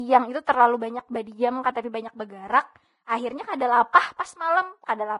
siang itu terlalu banyak badiam katapi banyak bagarak. Akhirnya kada lapah pas malam, kada lapah